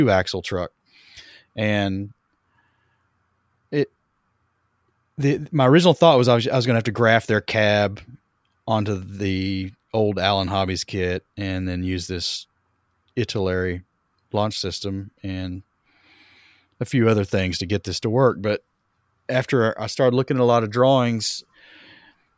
axle truck, and it the my original thought was I was I was going to have to graft their cab onto the old Allen Hobbies kit and then use this Italeri launch system and a few other things to get this to work. But after I started looking at a lot of drawings